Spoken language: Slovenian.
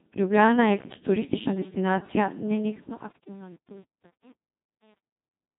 Ljubljana je kot turistična destinacija nenehno aktivna na tujih trgih, njene atribute